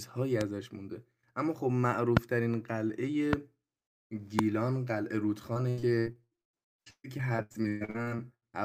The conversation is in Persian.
چیزهایی ازش مونده اما خب معروف قلعه گیلان قلعه رودخانه که چیزی که حدس میزنن